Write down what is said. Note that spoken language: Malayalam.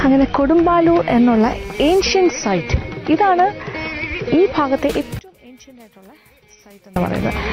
അങ്ങനെ കൊടുമ്പാലൂർ എന്നുള്ള ഏൻഷ്യൻ സൈറ്റ് ഇതാണ് ഈ ഭാഗത്തെ ഏറ്റവും ഏൻഷ്യൻ്റ് ആയിട്ടുള്ള സൈറ്റ് എന്ന് പറയുന്നത്